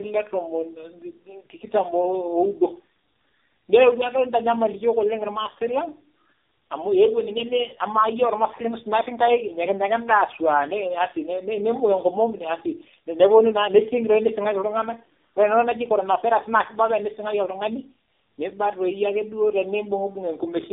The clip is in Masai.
le tikitam oodo. neewuo enatoki neitanyamal ninye yiok irmaasai lang ,amu amaa ninye yiok irmaasai lemeisuj naari nkaek ekinya ake enda fuuaa nimbung enkomom asi nising doi nisingaki iltunganak ,ore enatoki apa naji coronavirus naa kiba apa tenisingaki oltungani neiba tenimbungubung inkumeishin